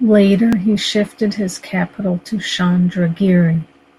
Later he shifted his capital to Chandragiri.